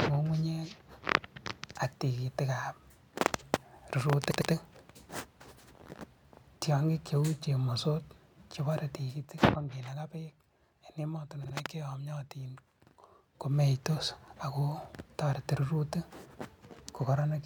ng'ungunyek ak tikitikab rurutik. Tiong'ik cheu chemosot che bore tikitik ake naka beek eng emotinwokik che yamyaten komeitos aku toreti rorutik ko kararanikitu